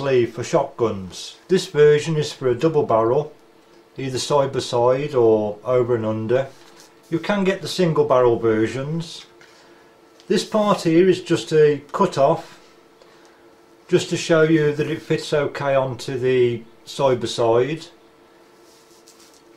sleeve for shotguns. This version is for a double barrel, either side by side or over and under. You can get the single barrel versions. This part here is just a cut off, just to show you that it fits okay onto the side by side.